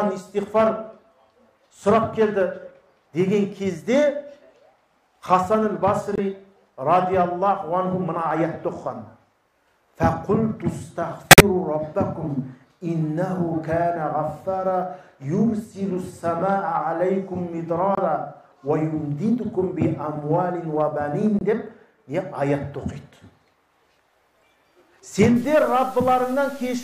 истиғфар сұрап келді деген кезде хасан әл басри радиаллаху анху мына аятты оқыған إنه كان غفارا يرسل السماء عليكم مدرارا ويمددكم بأموال وبنين деп не аятты оқиды сендер раббыларыңнан кешірім